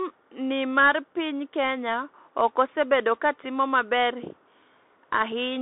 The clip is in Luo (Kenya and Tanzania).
ni mar piny kenya ok osebedo ka timo maber hinya